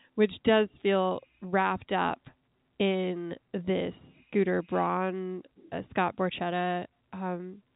which does feel wrapped up in this Scooter Braun uh, Scott Borchetta um,